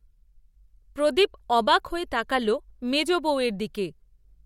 প্রদীপ অবাক হয়ে তাকাল মেজ বৌয়ের দিকে